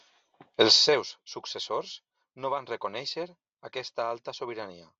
Els seus successors no van reconèixer aquesta alta sobirania.